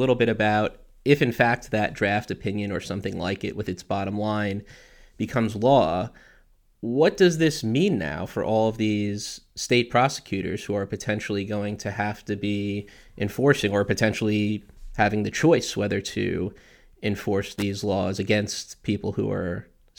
little bit about if in fact that draft opinion or something like it with its bottom line becomes law, what does this mean now for all of these state prosecutors who are potentially going to have to be enforcing or potentially having the choice whether to enforce these laws against people who are